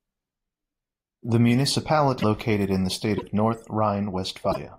The municipality located in the state of North Rhine-Westphalia.